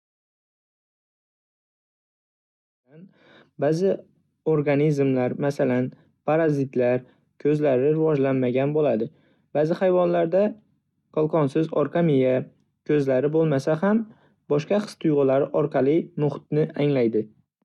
Hamma hayvonlar ko'zlariga ega emas. Masalan, ba'zi organizmlar, masalan, parazitlar, ko'zlarni rivojlanmagan bo'ladi. Ba'zi hayvonlarda qalqonsiz orqa miya, ko'zlari bo'lmasa ham, boshqa his-tuyg'ulari orqali muhitni anglaydi.